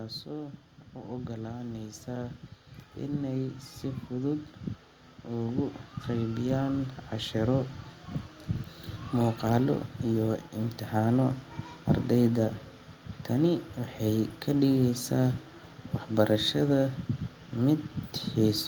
taasoo u oggolaaneysa inay si fudud ugu qaybiyaan casharro, muuqaallo, iyo imtixaanno ardayda. Tani waxay ka dhigaysaa waxbarashada mid xiiso